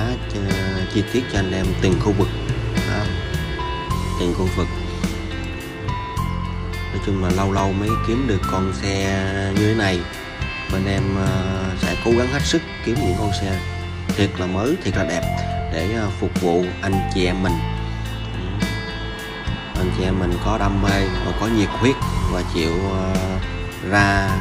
cho, chi tiết cho anh em từng khu vực đó. từng khu vực nói chung là lâu lâu mới kiếm được con xe như thế này bên em ờ, sẽ cố gắng hết sức kiếm những con xe thiệt là mới thiệt là đẹp để ờ, phục vụ anh chị em mình anh chị em mình có đam mê và có nhiệt huyết và chịu ờ, ra